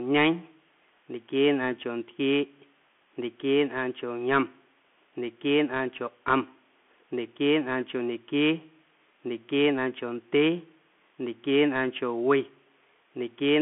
ñeeⁿ, ñequieenꞌaaⁿncho ntquieeꞌ, ñequieenꞌaaⁿncho yom, ñequieenꞌaaⁿncho ꞌom, ñequieenꞌaaⁿncho ñequiee, ñequieenꞌaaⁿncho ndyee, ñequieenꞌaaⁿncho we, ñequieenꞌaaⁿncho